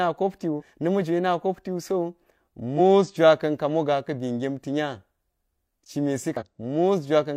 na kopti wu na̱ ma̱jwe na koptiu so wu musa jwaka̱ ka mo gaaka̱ bii ngem ti nya, cimisi mus jwa kan